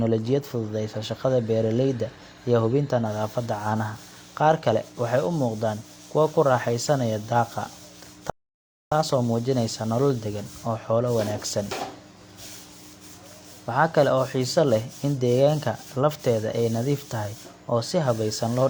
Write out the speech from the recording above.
tiknoolajiyad fududeysa shaqada beeraleyda iyo hubinta nadaafadda caanaha. Qaar kale waxay u muuqdaan kuwo ku raaxeysanaya daaqa, taasoo muujinaysa nolol deggan oo xoolo wanaagsan. Waxa kale oo xiiso leh in deegaanka lafteeda ay nadiif tahay oo si habaysan loo